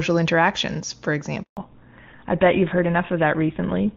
interactions, for example? I bet you've heard enough of that recently.